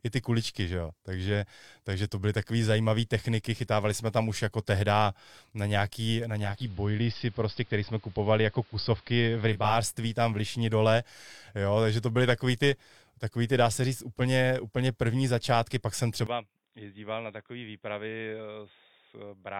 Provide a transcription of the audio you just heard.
i ty kuličky, že jo, takže, takže to byly takové zajímavé techniky, chytávali jsme tam už jako tehda na nějaký, na nějaký bojlisy prostě, který jsme kupovali jako kusovky v rybářství tam v Lišní dole, jo, takže to byly takový ty, takový ty, dá se říct, úplně, úplně první začátky, pak jsem třeba jezdíval na takové výpravy eh, s eh,